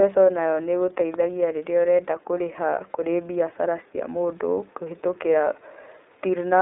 M-PESA o nayo nĩĩgũteithagia rĩríĩ ũrenda kũrĩha kũrĩ biacara cia mũndũ kũhĩtũkĩra till